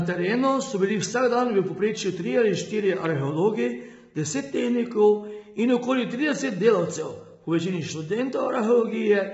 terenu so bili vsak dan v povprečju trije ali štirje arheologi, deset tehnikov in okoli trideset delavcev, povečini študentov arheologije